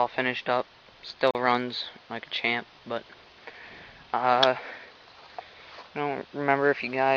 all finished up. Still runs like a champ, but uh, I don't remember if you guys